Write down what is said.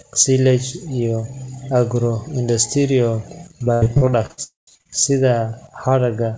silage, iyo agro-industrial by-products sida hadhaaga